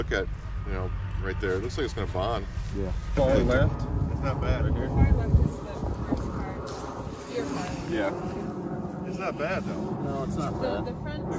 at, you know, right there, it looks like it's going to bond. Yeah. Far left? It's not bad. Right here. Yeah. It's not bad, though. No, it's not so bad. The front...